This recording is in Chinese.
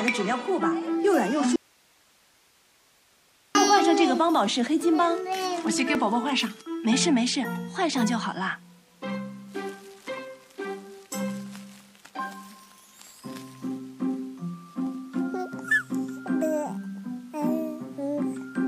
的纸尿裤吧，又软又舒快换上这个帮宝适黑金帮，我去给宝宝换上。没事没事，换上就好了。